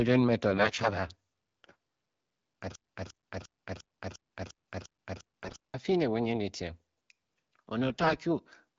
kirun me to n-da chuab a, a fing ne bunyindyitiem, one o to n-kyu